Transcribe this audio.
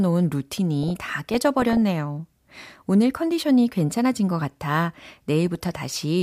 놓은 루틴이 다 깨져버렸네요. 오늘 컨디션이 괜찮아진 것 같아 내일부터 다시